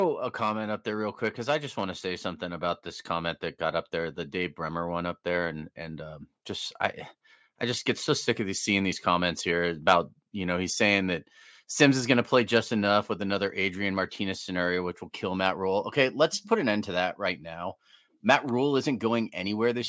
a comment up there real quick? Because I just want to say something about this comment that got up there, the Dave Bremer one up there, and and um, just I, I just get so sick of these, seeing these comments here about you know he's saying that Sims is going to play just enough with another Adrian Martinez scenario, which will kill Matt Rhule. Okay, let's put an end to that right now. Matt Rhule isn't going anywhere this